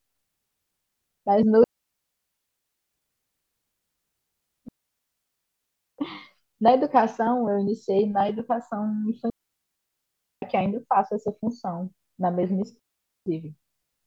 Mas no, Na educação, eu iniciei na educação infantil, que ainda faço essa função, na mesma escola, inclusive.